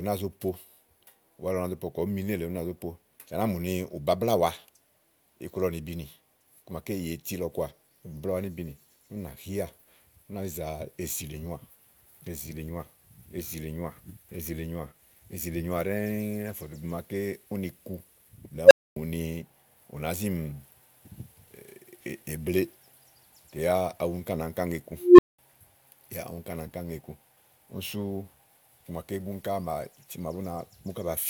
náa zo po. Úwà lɔ nàáa zo po. Kayi ùú mi nélèe, ú nàáa zo po. Á nàáa mù babláà wa iku lɔ nìbinì iku màaké yè itì lɔ kɔà nìbinì ù nà hià ú nàá yì za ezìli nyoà èzìlìnyoà, ezìlìnyoà ɖɛ̀ɛ̀ fò dò ìgbè màa úni ku, blɛ̀ɛ mù ù nàá zi mì èbleè. Yà aɖu úni ká nàá áŋká nàá ŋe iku, úni sú ití màa úni kà